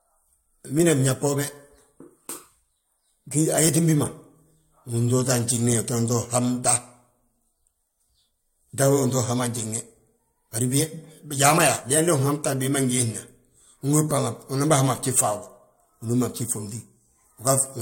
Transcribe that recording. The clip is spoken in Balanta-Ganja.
Bina ñég boobe, ayetin bi ma, untoote a fnjiŋne utinan to ham ta. Ta wi unto hami a fnjiŋne, bari bijaa ma yaa, biyaa ndi uham ta bi ma, bima ngiisna, ungi bham unan biham a fjif fawula. Unúmi a fjif ffomti.